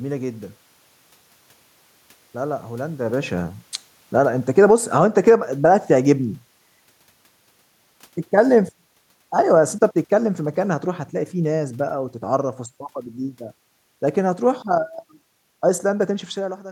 جميله جدا لا لا هولندا يا باشا لا لا انت كده بص اهو انت كده بدأت تعجبني بتتكلم في... ايوه بس انت بتتكلم في مكان هتروح هتلاقي فيه ناس بقى وتتعرف وثقافه جديده لكن هتروح ايسلندا تمشي في شارع لوحدك